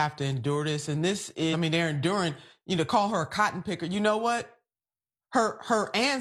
have to endure this, and this mean, they're enduring. You know, call her a cotton picker. You know what? Her her